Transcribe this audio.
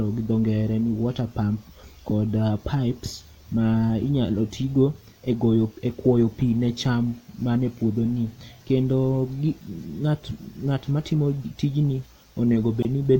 gi dho ngere ni water pump kod pipes ma inyalo tigo e goyo, e kwoyo pi ne cham mane puodho ni. Kendo ng'at ma timo tijni onegobedni bedo